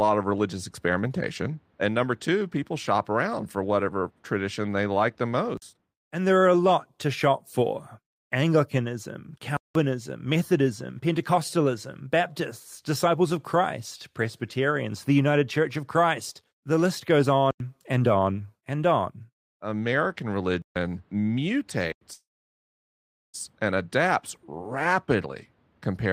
lot of religious experimentation. And number two, people shop around for whatever tradition they like the most. And there are a lot to shop for Anglicanism, Calvinism, Methodism, Pentecostalism, Baptists, Disciples of Christ, Presbyterians, the United Church of Christ. The list goes on and on and on. American religion mutates and adapts rapidly compared